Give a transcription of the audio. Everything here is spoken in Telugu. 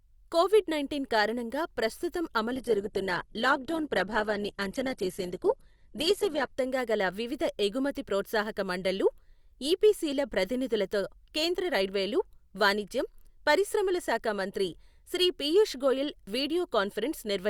కోవిడ్ నైంటీన్ కారణంగా ప్రస్తుతం అమలు జరుగుతున్న లాక్ డౌన్ ప్రభావాన్ని అంచనా చేసేందుకు దేశవ్యాప్తంగా గల వివిధ ఎగుమతి ప్రోత్సాహఖ మండళ్లు ఇపిసిల ప్రతినిధులతో కేంద్ర రైల్వేలు, వాణిజ్యం, పరిశ్రమల శాఖ మంత్రి శ్రీ పియూష్ గోయల్ వీడియో కాన్ఫరెన్స్